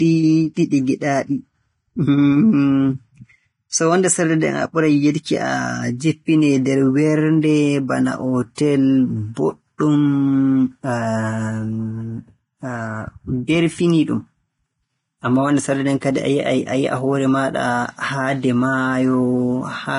ɗiɗi ngiɗaaɗi. So wonnde sarde nden a ɓuray yiɗki a jippinee nder weernde bana ootel booɗɗum, mberfiniiɗum. Ammaa wonnde sarde nden kadi a a yiɗay a yi'a hoore maaɗa haade maayo,